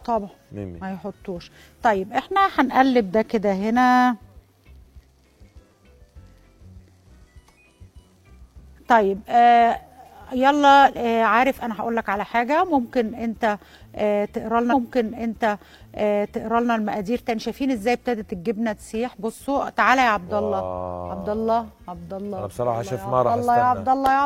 طبعا ميمي. ما يحطوش طيب احنا هنقلب ده كده هنا طيب آه يلا آه، عارف انا هقول لك على حاجه ممكن انت آه، تقرا لنا المقادير تاني شايفين ازاي ابتدت الجبنه تسيح بصوا تعالى يا عبد الله عبد الله عبد الله انا بصراحه شايف ما راح استنى يا عبد الله يا